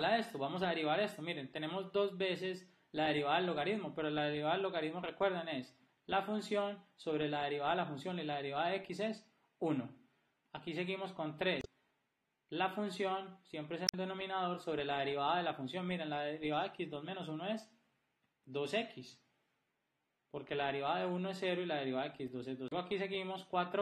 a esto. Vamos a derivar esto. Miren, tenemos dos veces la derivada del logaritmo, pero la derivada del logaritmo, recuerden, es la función sobre la derivada de la función y la derivada de x es 1. Aquí seguimos con 3. La función siempre es en denominador sobre la derivada de la función. Miren, la derivada de x2 menos 1 es 2x, porque la derivada de 1 es 0 y la derivada de x2 es Luego aquí seguimos cuatro